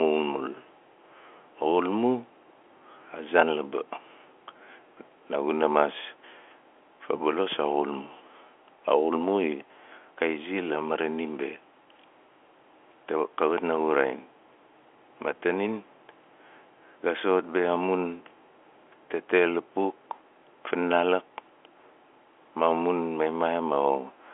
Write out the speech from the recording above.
faraxumal. A xalma a zaan lapok naaguna maas fabalos a xulmu. A xulmu i ka izi la marana mbe tamon kawat naagu raain ma tanim ga so- ot be amun tete lapuk finaalak ma mun maai maai ma a u